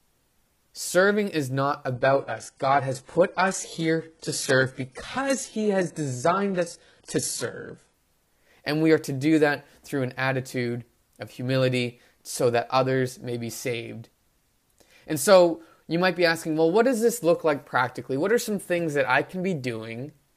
Serving is not about us. God has put us here to serve because He has designed us to serve. And we are to do that through an attitude of humility so that others may be saved. And so you might be asking, well, what does this look like practically? What are some things that I can be doing